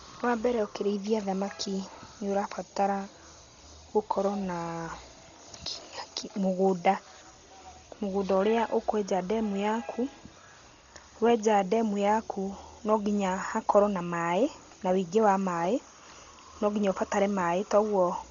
Wambere ũkĩrĩithia thamaki nĩũrabatara gũkorwo naa mũgũnda, mũgũnda ũrĩa ũkwenja ndemu yaku. Wenja ndemu yaku no nginya hakorwo na maĩ, na wĩingĩ wa maĩ, no nginya ũbatare maĩ, toguo